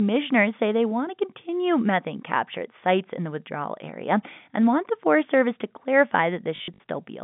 commissioners say they want to continue methane capture at sites in the withdrawal area and want the Forest Service to clarify that this should still be